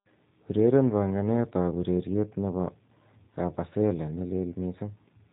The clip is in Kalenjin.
ureren panganet ab ureryet nepo kabasele nelel missing